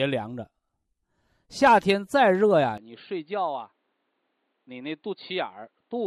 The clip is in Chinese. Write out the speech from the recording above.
凉着；夏天再热呀，你睡觉啊，你那肚脐眼儿、肚